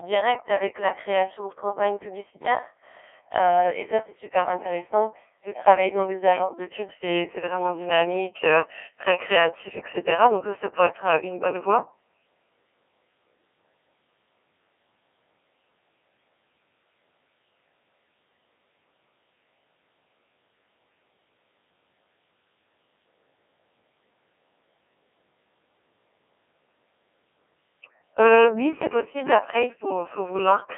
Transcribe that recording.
directe avec la création de campagnes publicitaires. Euh, et ça, c'est super intéressant de travailler dans des agences de pub. C'est, c'est vraiment dynamique, euh, très créatif, etc. Donc ça, ça pourrait être euh, une bonne voie. Euh, oui, c'est possible. Après, il faut, faut vouloir